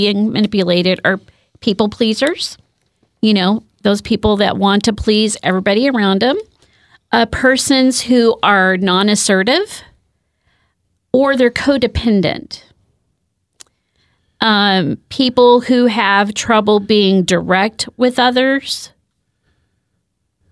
being manipulated are people pleasers. You know, those people that want to please everybody around them, uh, persons who are non-assertive, or they're codependent. Um, people who have trouble being direct with others.